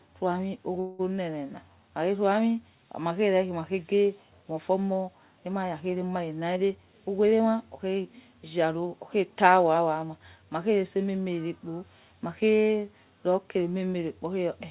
rua'amin oghole rena, ukhaghe rua' amin maghe re maghe mo ofoomo lima ya ghe rema mare liare kughere ma oghere maghe yaro oghe towa owa mania maghe ru kere ehieme rere